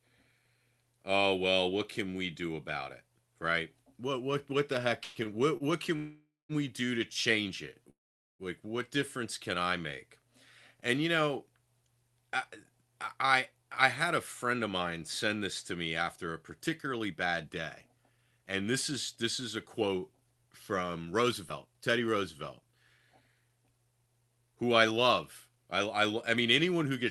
oh well, what can we do about it, right? What what what the heck can what what can we do to change it? Like, what difference can I make? And you know, I I had a friend of mine send this to me after a particularly bad day, and this is this is a quote from Roosevelt, Teddy Roosevelt, who I love. I, I, I mean, anyone who gets